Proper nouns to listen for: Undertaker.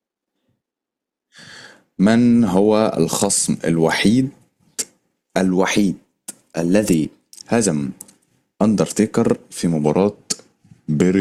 من هو الخصم الوحيد الوحيد الذي هزم أندرتيكر في مباراة بيريد